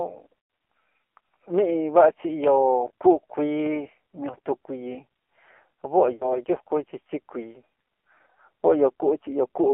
o míꞌī váꞌa tsi iō kúꞌu kuii ñuꞌu tun kuii vóꞌo īō ñúku ti tsí kuii váꞌo io kúꞌu ti iō kúꞌuvi